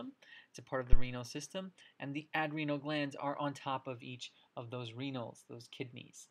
It's a part of the renal system. And the adrenal glands are on top of each of those renals, those kidneys.